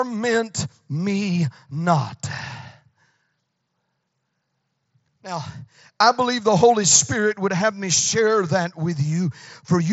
torment me not. Now, I believe the Holy Spirit would have me share that with you for you